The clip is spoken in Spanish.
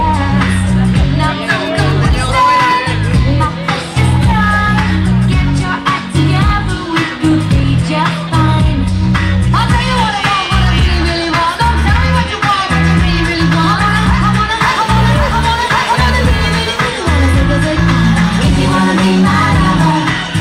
just